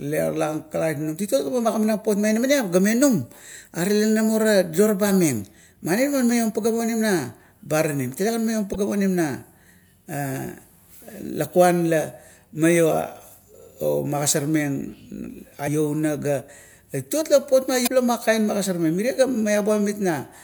talaga kakalit nung. ba mait neng papot ma inamaniap la menu are lanamor dodorabam meng, mani laman maiom pageap onim na baranim. Tale gan maiom pageap onim na, na lukuan la mialo omagosormeng a louna ga, titot la papot ma la magosormeng, mirea ga maibuam iet na